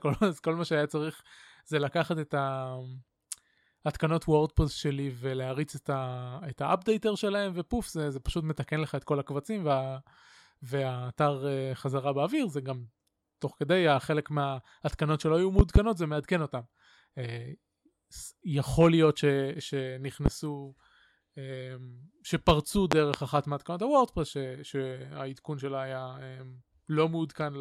כל, אז כל מה שהיה צריך זה לקחת את ההתקנות וורדפוס שלי ולהריץ את, ה, את האפדייטר שלהם, ופוף, זה, זה פשוט מתקן לך את כל הקבצים, וה, והאתר חזרה באוויר, זה גם תוך כדי, חלק מההתקנות שלא היו מעודכנות, זה מעדכן אותם. יכול להיות ש, שנכנסו, אמ, שפרצו דרך אחת מהתקנות הוורדפרס, ש, שהעדכון שלה היה אמ, לא מעודכן